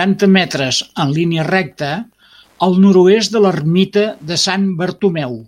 noranta metres en línia recta al nord-oest de l'ermita de Sant Bartomeu.